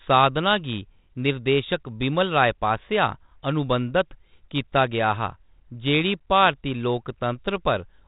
'साधना' गी, निर्देशक बिमल राय पासेआ अनुबंधत कीता गेआ हा जेह्‌‌ड़ी भारती लोकतंत्र पर